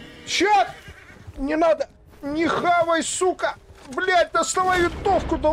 Чат! Не надо! Не хавай, сука! Блять, доставай винтовку,